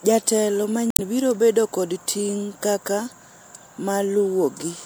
jatelo manyien biro bedo kod ting' kaka maluwogi